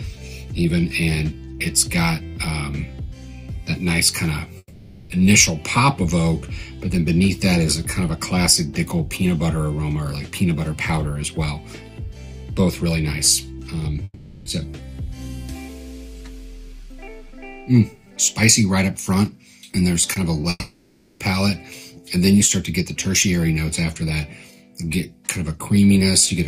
even, and it's got um, that nice kind of initial pop of oak, but then beneath that is a kind of a classic Dickel peanut butter aroma or like peanut butter powder as well. Both really nice. Um, sip. Mm, spicy right up front and there's kind of a leather palate. And then you start to get the tertiary notes after that. You get kind of a creaminess, you get